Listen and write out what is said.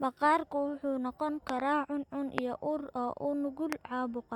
Maqaarku wuxuu noqon karaa cuncun iyo ur, oo u nugul caabuqa.